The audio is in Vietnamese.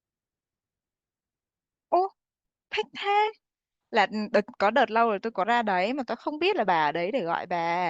ô thích thế là ừ, đợt, có đợt lâu rồi tôi có ra đấy mà tôi không biết là bà ở đấy để gọi bà